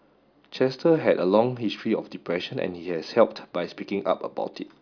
Chester had a long history of depression and he has helped by speaking up about it